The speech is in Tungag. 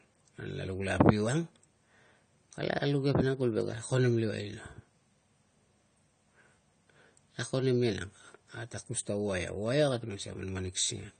kanla luk le na piu ang kala luk ia vanang kuvul ve kala konem luai nia ka konem ia nang. Atakus ta waia, waia kate angsikei a manmanik singak